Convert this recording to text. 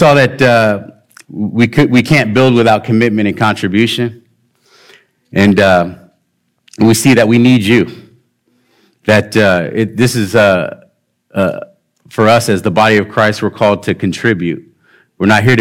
saw that uh, we, could, we can't build without commitment and contribution. And uh, we see that we need you. That uh, it, this is uh, uh, for us as the body of Christ, we're called to contribute. We're not here to